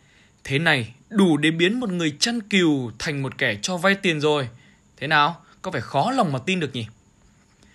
Thế này đủ để biến một người chăn cừu thành một kẻ cho vay tiền rồi. Thế nào? Có vẻ khó lòng mà tin được nhỉ?